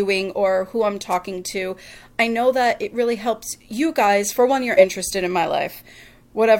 doing or who I'm talking to. I know that it really helps you guys. For one, you're interested in my life, whatever